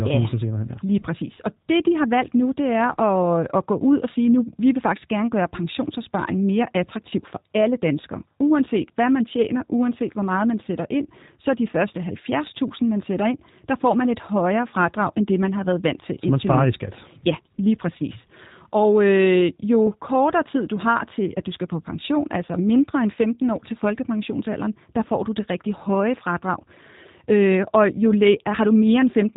offentlige ydelser ja, senere hen. Ja. lige præcis. Og det, de har valgt nu, det er at, at gå ud og sige, nu vi vil faktisk gerne gøre pensionsopsparing mere attraktiv for alle danskere. Uanset hvad man tjener, uanset hvor meget man sætter ind, så de første 70.000, man sætter ind, der får man et højere fradrag, end det, man har været vant til så man indtil sparer nu. i skat? Ja, lige præcis. Og øh, jo kortere tid du har til, at du skal på pension, altså mindre end 15 år til folkepensionsalderen, der får du det rigtig høje fradrag. Øh, og jo har du mere end 15